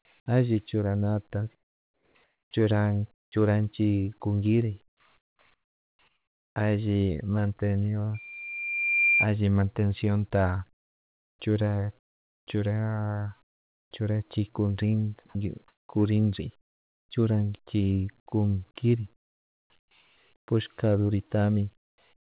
alli churanata churanki churakchikunkiri alli mantenios alli mantecionta chura chura churachik kunrin kurinri churachikunkiri pushkadoritami